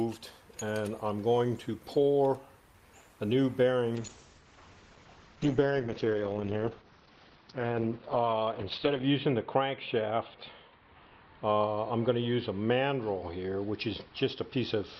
and I'm going to pour a new bearing, new bearing material in here and uh, instead of using the crankshaft uh, I'm going to use a mandrel here which is just a piece of